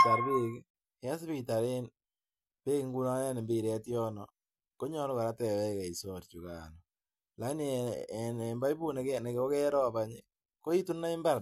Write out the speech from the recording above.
beek ingunon en mbireek yono konyolu kora itewege isor chugano, lagini en baibut negegerob any koitu inei mbar